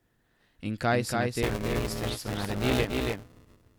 In kaj so na tem ministrstvu naredili?